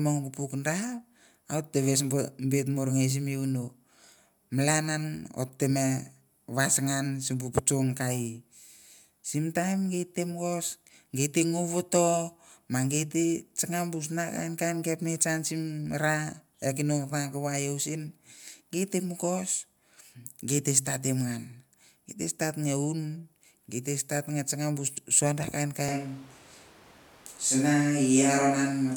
mong puk da ote whis bit murngei simi wunoh mainan ote was ngan malnan ote was ngan simbu puchung kai sim taim gite mongos ve ngou voto machana bus na kain kepnits ngan simi ra eh kinung ah kava iau sihn gite mongos gite stat ngan gite stat na un gite stat changa bu kainkain kain kain shana laron mi